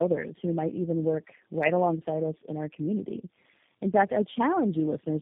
elders who might even work right alongside us in our community. In fact, I challenge you listeners